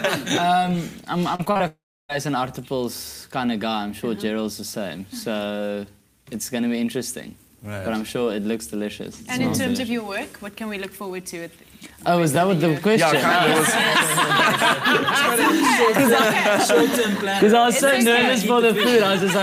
um, I'm, I'm quite a rice and articles kind of guy. I'm sure mm-hmm. Gerald's the same. So it's going to be interesting. Right. But I'm sure it looks delicious. And in terms delicious. of your work, what can we look forward to? At oh, is that what the question? Yeah, kind of. Because I was so okay. nervous for the food, I was just